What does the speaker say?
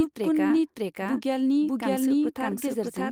रूपकुन्डनि ट्रेकआ बुग्यालनि गांसोफोथार गेजेरजों